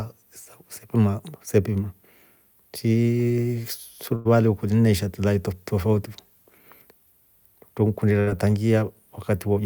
sebima, sii suruvale ukulye na ishati la itofauti to nkundi irara tangia wakati wa